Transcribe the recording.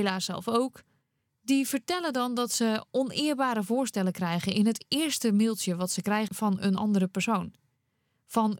helaas zelf ook, die vertellen dan dat ze oneerbare voorstellen krijgen in het eerste mailtje wat ze krijgen van een andere persoon, van